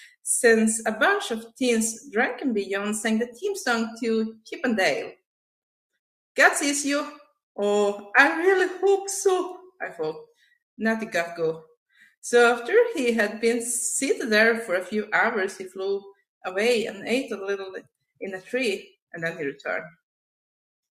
Since a bunch of teens drank and beyond sang the theme song to Chip and Dale. God sees you. Oh, I really hope so, I thought. a got go. So after he had been seated there for a few hours, he flew away and ate a little in a tree, and then he returned.